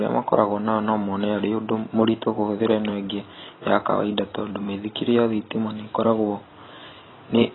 arĩa makoragwo nayo no mone arĩ ũritũ kũhũthĩra ĩno ĩngĩ ya kawaida tondũ mĩithikiri ya thitima nĩkoragwo,